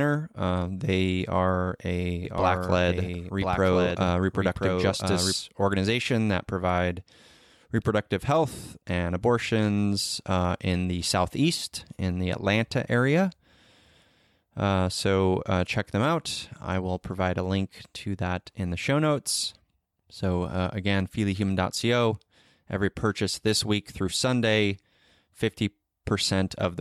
center uh, they are a black-led repro uh, reproductive justice organization that provide reproductive health and abortions uh, in the southeast in the atlanta area uh, so uh, check them out i will provide a link to that in the show notes so again feelyhuman.co Every purchase this week through Sunday, 50% of the